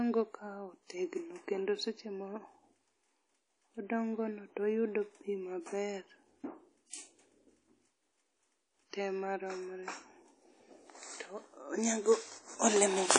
dongo ka otegno kendo seche ma odongo no toyudo pii maber, tee maromre to onyago olemo